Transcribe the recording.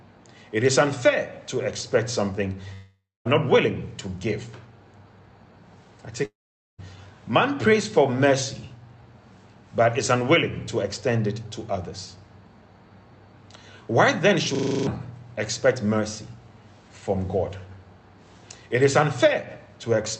It is unfair to expect something not willing to give. I take Man prays for mercy, but is unwilling to extend it to others. Why then should man expect mercy from God? It is unfair to expect